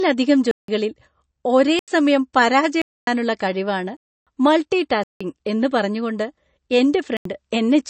ഒന്നിലധികം ജോലികളിൽ ഒരേസമയം പരാജയപ്പെടാനുള്ള കഴിവാണ് മൾട്ടി ടാസ്കിംഗ് എന്ന് പറഞ്ഞുകൊണ്ട് എന്‍റെ ഫ്രണ്ട് എന്നെ